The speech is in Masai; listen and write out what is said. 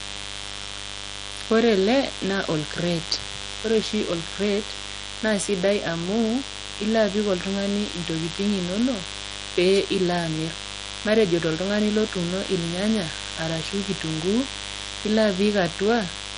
Ore ele naa olkret, ore oshi olkret naa sidai amuu ilo apik oltung'ani intokitin inono pee iloamirr, matejo toltungani lotuuno ilnyanya arashu  kitunguu, ilo apik atua